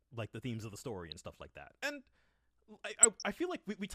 like the themes of the story and stuff like that. And I, I, I feel like we, we talked